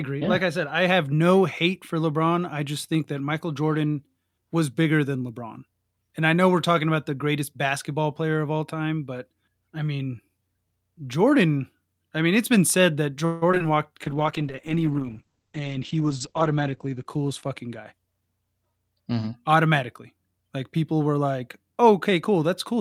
agree. Yeah. Like I said, I have no hate for LeBron. I just think that Michael Jordan was bigger than LeBron. And I know we're talking about the greatest basketball player of all time, but I mean, Jordan, I mean, it's been said that Jordan walked, could walk into any room and he was automatically the coolest fucking guy. Mm-hmm. Automatically. Like people were like, okay, cool. That's cool,